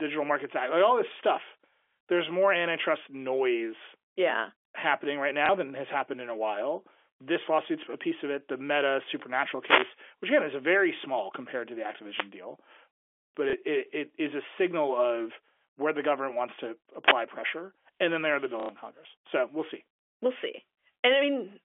Digital Markets Act, like all this stuff. There's more antitrust noise. Yeah. Happening right now than has happened in a while. This lawsuit's a piece of it. The Meta Supernatural case, which again is very small compared to the Activision deal, but it, it, it is a signal of where the government wants to apply pressure. And then there are the bills in Congress. So we'll see. We'll see. And I mean,